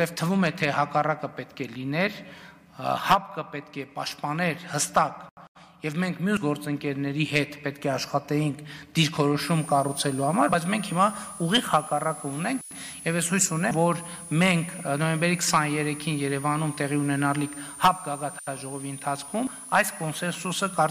թվում է թե հակառակը պետք է լիներ, հապկը պետք է պաշտպաներ հստակ եւ մենք մյուս գործընկերների հետ պետք է աշխատեինք դիրքորոշում կառուցելու համար, բայց մենք հիմա ուղիղ հակառակը ունենք, եւ ես հույս ունեմ, որ մենք նոյեմբերի 23-ին Երևանում տեղի ունենալիք հապ գագաթա ժողովի ընթացքում այս կոնսենսուսը